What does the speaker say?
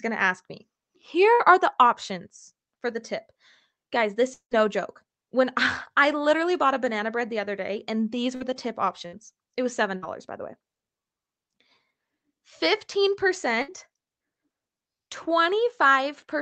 going to ask me. Here are the options for the tip. Guys, this no joke when I, I literally bought a banana bread the other day, and these were the tip options. It was $7, by the way. 15%, 25%,